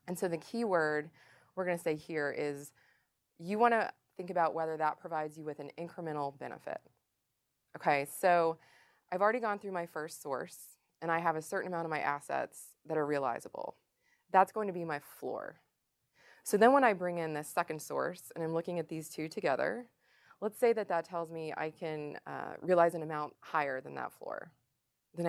And so the key word we're going to say here is you want to think about whether that provides you with an incremental benefit. Okay, so I've already gone through my first source and I have a certain amount of my assets that are realizable. That's going to be my floor. So then when I bring in this second source and I'm looking at these two together, Let's say that that tells me I can uh, realize an amount higher than that floor. Then I